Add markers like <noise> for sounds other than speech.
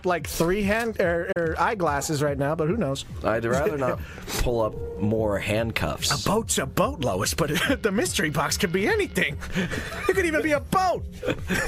like three hand or, er, er, eyeglasses right now, but who knows? I'd rather not <laughs> pull up more handcuffs. A boat's a boat, Lois, but <laughs> the mystery box could be anything. It could even be a boat. <laughs> it